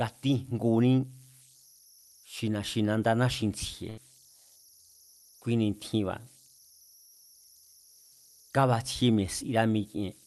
ngatíjnguní, xi na̱xi̱nanda náxi̱ntsji̱e̱, kui ni̱tjinba̱ kabatsíé mi̱e̱ sirá mikien,